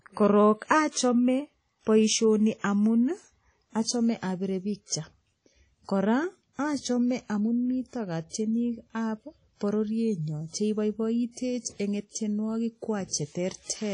Korok achome boisyoni amu achome apire picha